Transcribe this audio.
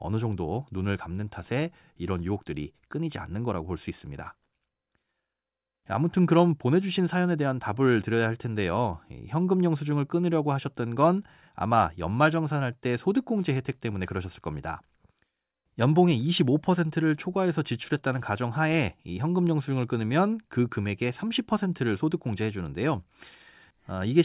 어느 정도 눈을 감는 탓에 이런 유혹들이 끊이지 않는 거라고 볼 수 있습니다. 아무튼 그럼 보내주신 사연에 대한 답을 드려야 할 텐데요. 현금 영수증을 끊으려고 하셨던 건 아마 연말정산할 때 소득공제 혜택 때문에 그러셨을 겁니다. 연봉의 25%를 초과해서 지출했다는 가정하에 이 현금 영수증을 끊으면 그 금액의 30%를 소득공제해 주는데요. 아, 이게